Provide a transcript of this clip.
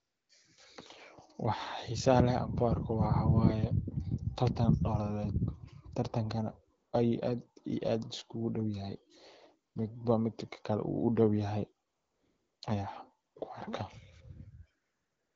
Waxa xiisaha leh aan kuarko waxa waye tartan orodheedh tartanka neh in aad iyo aad iskugudowyahay midhba midhka kale udowyahay ayan kuarka